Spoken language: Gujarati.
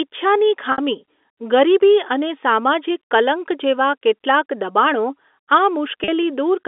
ઈચ્છાની ખામી ગરીબી અને સામાજીક કલંક જેવા કેટલાક દબાણો આ મુશ્કેલી દૂર